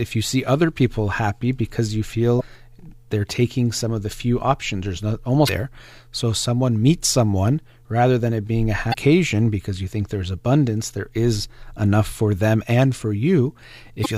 if you see other people happy because you feel they're taking some of the few options. There's almost there. So someone meets someone rather than it being a happy occasion because you think there's abundance, there is enough for them and for you. It feel